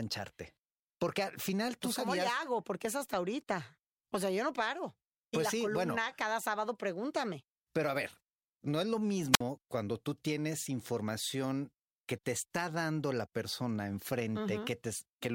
engancharte? Porque al final tú sabías... Pues, ¿Cómo le hago? Porque es hasta ahorita. O sea, yo no paro. Y pues la sí, columna cada sábado pregúntame. Pero a ver, no es lo mismo cuando tú tienes información que te está dando la persona enfrente, que, te, que